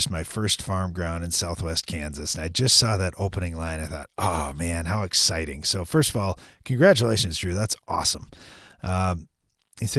my first farm ground in southwest Kansas. And I just saw that opening line. I thought, Oh man, how exciting. So, first of all, congratulations, Drew. That's awesome. Um, he said